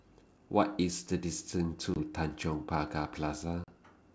What IS The distance to Tanjong Pagar Plaza